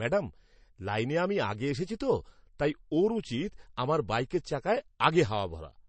Madam, লাইনে আমি আগে এসেছি তো, তাই ওঁর উচিত আমার বাইকের চাকায় আগে হাওয়া ভরা।